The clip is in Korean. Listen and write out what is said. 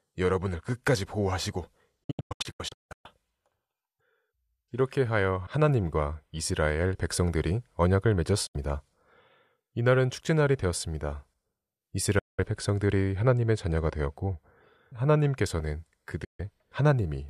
여러분을 끝까지 보호하시고 인도하실 것입니다. 이렇게 하여 하나님과 이스라엘 백성들이 언약을 맺었습니다. 이날은 축제날이 되었습니다. 이스라엘 백성들이 하나님의 자녀가 되었고 하나님께서는 그들의 하나님이